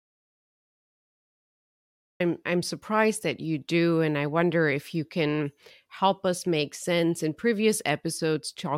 I'm I'm surprised that you do, and I wonder if you can help us make sense. In previous episodes,